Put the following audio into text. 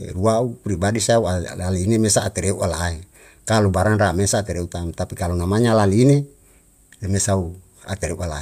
wau pribadi sau a aliene me sa'a tereu ala hae, kalu barang rame sa terem tam tapi kalu namanya laline im me sau a tereu alae